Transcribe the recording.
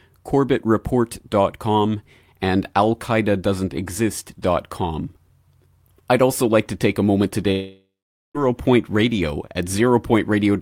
corbettreport.com and alqaidadoesn'texist.com. I'd also like to take a moment today Zero Point Radio at zeropointradio.com,